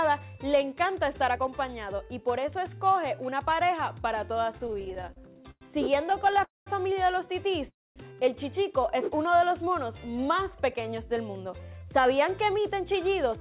le encanta estar acompañado y por eso escoge una pareja para toda su vida. Siguiendo con la familia de los titís, el chichico es uno de los monos más pequeños del mundo. ¿Sabían que emiten chillidos